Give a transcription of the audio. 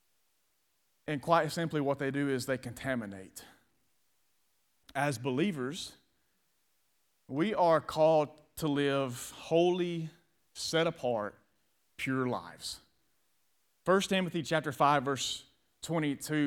And quite simply, what they do is they contaminate. As believers, we are called to live holy, set apart, pure lives. 1 Timothy chapter 5 verse 22,